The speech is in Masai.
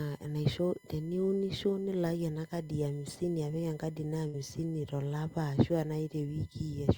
Mwisho iunisho nnilaaki ena kadi amisini apik enkadi ino amisini tolapa, ashu aa naji te wiki ashu